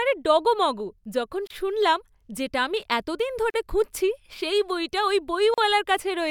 ডগমগ যখন শুনলাম যেটা আমি এতদিন ধরে খুঁজছি সেই বইটা ওই বইওয়ালার কাছে